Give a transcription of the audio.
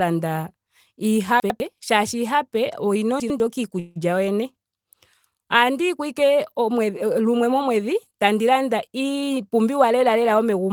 landa iihape. shaashi iihape oyina ondilo kiikulya yoyene. Ohandi yiko ashike omwedhi. lumwe momwedhi. tandi landa iipumbiwa lelalela yomegumbo.